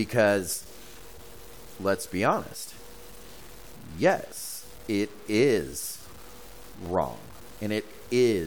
because let's be honest. Yes, it is wrong and it is